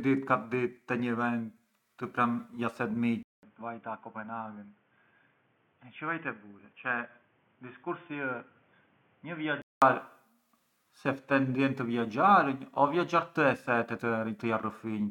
ditë katër ditë te një vend të pran ja thet miqëvet, vajta a Copenhagen, çë vajte bure, cioè, diskursi ë: një viaxhar se ftet ndien të vjaxharënj, o vjaxhar të e thet e të ja rrëfienj